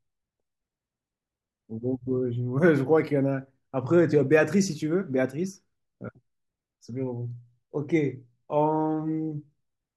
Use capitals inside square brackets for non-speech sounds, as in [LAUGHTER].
Donc, euh, je, [LAUGHS] ouais, je crois qu'il y en a. Après, tu as Béatrice si tu veux. Béatrice, c'est bien. Ok. En-